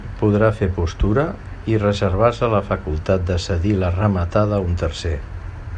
podrà fer postura i reservar-se la facultat de cedir la rematada a un tercer.